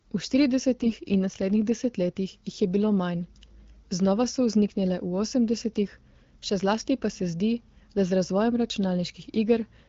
V štiridesetih in naslednjih desetletjih jih je bilo manj, znova so vzniknile v osemdesetih, še zlasti pa se zdi, da z razvojem računalniških iger,